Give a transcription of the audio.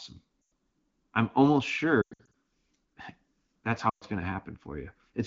I'm almost sure that's how going to happen for you. It's